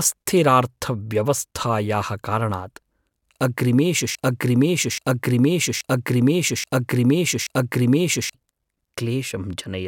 अस्थिरार्थव्यवस्थायाः कारणात् अग्रिमेषु क्लेशं जनयति।